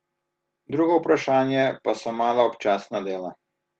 Drugo vprašanje pa so mala občasna dela.